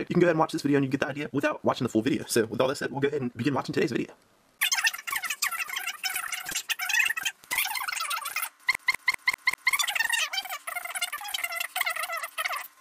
you can go ahead and watch this video and you get the idea without watching the full video. So with all that said, we'll go ahead and begin watching today's video.